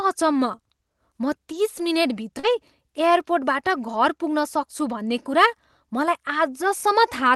अचम्म! म तिस मिनेटभित्रै एयरपोर्टबाट घर पुग्न सक्छु भन्ने कुरा मलाई आजसम्म थाहा